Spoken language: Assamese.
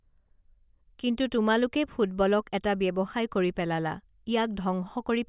কিন্তু তোমালোকে ফুটবলক এটা ব্যৱসায় কৰি পেলালা ইয়াক ধ্বংস কৰি